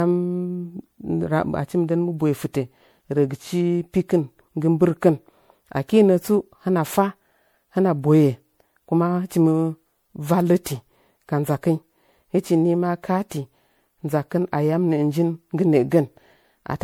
achi mɨndən mɨ boye fitə rəgichi pikɨn nggɨ mbɨrkɨn aki nətsu hɨna fa hɨna boye kuma hɨchimɨ valleti ka nzakɨn uɨchini ma kakati nzakɨn ayam nəə njin nggɨ nəəgən